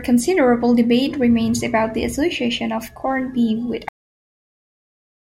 considerable debate remains about the association of corned beef with